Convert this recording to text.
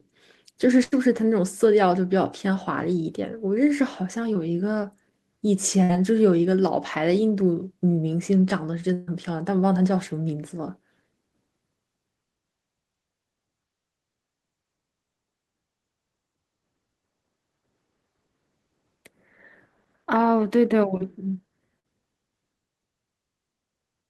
就是是不是它那种色调就比较偏华丽一点。我认识好像有一个以前就是有一个老牌的印度女明星，长得是真的很漂亮，但我忘了她叫什么名字了。哦，对对，我